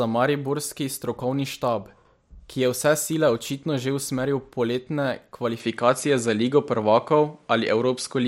mariborski strokovni štab, ki je vse sile očitno že usmeril v poletne kvalifikacije za ligo prvakov ali evropsko